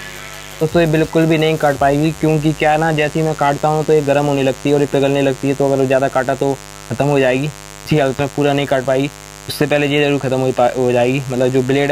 दोस्तों तो ये बिल्कुल भी नहीं काट पाएगी क्योंकि क्या है ना जैसे ही मैं काटता हूँ तो ये गर्म होने लगती है और ये पिघलने लगती है तो अगर ज़्यादा काटा तो ख़त्म हो जाएगी इसी हालत में पूरा नहीं काट पाएगी उससे पहले ये जरूर ख़त्म हो, हो जाएगी मतलब जो ब्लेड